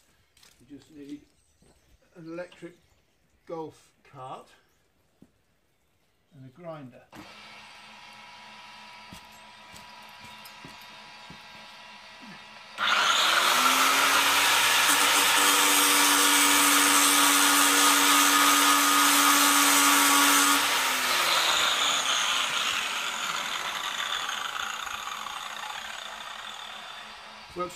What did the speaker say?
you just need an electric golf cart and a grinder. Well, it's